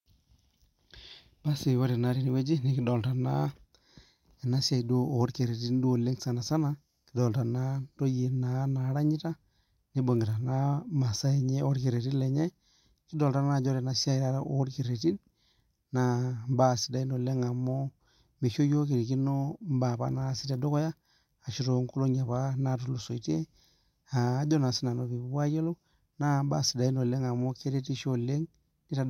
Basi ore naa tene wueji nekidolta naa ena siai duo orkererin duo oleng' sanisana, kidotaa naa intoyie naa naaranyita nibung'ita naa masaa enye orkereri lenye, kidoltata naa ajo ore ena siai orkerereri naa mbaa sidain oleng' amu misho iyiok kirikino mbaa apaa naasi te dukuya ashu too nkolong'i apa naatulusoitie aa ajo naa sinanu piikipuo aayiolou. Naa mbaa sidain oleng' amu keretisho oleng' nitadamu